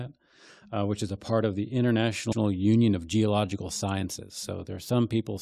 that uh, which is a part of the International Union of Geological Sciences. So there's some people